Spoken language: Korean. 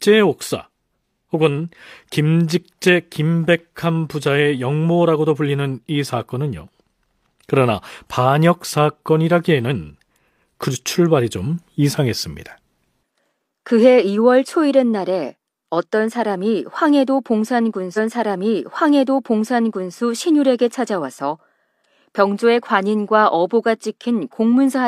옥사 혹은 김직재 김백함 부자의 역모라고도 불리는 이 사건은요. 그러나 반역 사건이라기에는 그 출발이 좀 이상했습니다. 그해 2월 초일은 날에 어떤 사람이 황해도 봉산군수 신율에게 찾아와서 병조의 관인과 어보가 찍힌 공문서